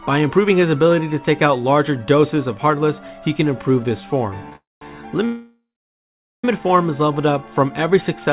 By improving his ability to take out larger doses of Heartless, he can improve this form. Limit Form is leveled up from every successful